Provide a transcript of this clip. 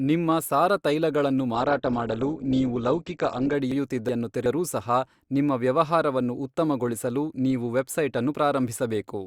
ನಿಮ್ಮ ಸಾರ ತೈಲಗಳನ್ನು ಮಾರಾಟ ಮಾಡಲು ನೀವು ಲೌಕಿಕ ಅಂಗಡಿಯನ್ನು ತೆರೆಯುತ್ತಿದ್ದರೂ ಸಹ, ನಿಮ್ಮ ವ್ಯವಹಾರವನ್ನು ಉತ್ತಮಗೊಳಿಸಲು ನೀವು ವೆಬ್ಸೈಟನ್ನು ಪ್ರಾರಂಭಿಸಬೇಕು.